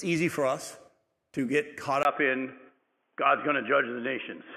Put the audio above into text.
easy for us to get caught up in God's going to judge the nations.